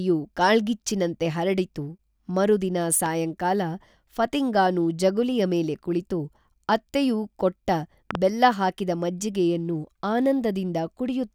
ಕಾಳ್ಗಿಚ್ಚಿನಂತೆ ಹರಡಿತು ಮರುದಿನ ಸಾಯಂಕಾಲ ಫತಿಂಗಾನು ಜಗುಲಿಯ ಮೇಲೆ ಕುಳಿತು ಅತ್ತೆಯು ಕೊಟ್ಟ ಬೆಲ್ಲಹಾಕಿದ ಮಜ್ಜಿಗೆಯನ್ನು ಆನಂದದಿಂದ